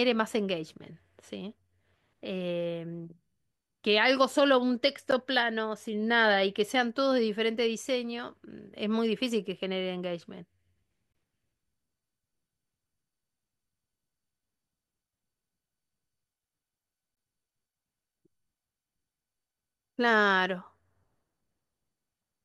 más engagement, ¿sí? Eh, Que algo solo un texto plano, sin nada, y que sean todos de diferente diseño, mm, es muy difícil que genere engagement. Claro,